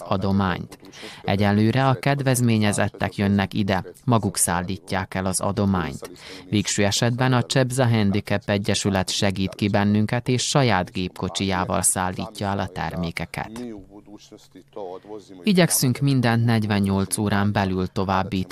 adományt. Egyelőre a kedvezményezettek jönnek ide, maguk szállítják el az adományt. Végső esetben a Csebza Handicap Egyesület segít ki bennünket, és saját gépkocsijával szállítja el a termékeket. Igyekszünk mindent 48 órán belül továbbítani.